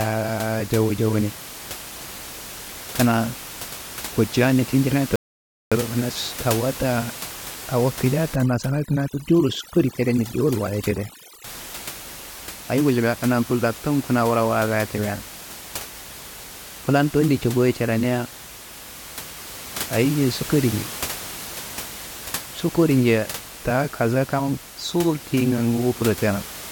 kadaa jowu jowuni kina kutcaa ni ti njira taro kina awo taa awo kilia ta awo kila tammia nassarayi kina jowuro sukkari cede nje joro waye cede, ayi gulimia? Kina laptun wura wura ngayi timia, filan dondi njo goyo caradia ayinguye sukkari nje, sukkari njea ta kasa kam suwu tiyingan ngufuro tena.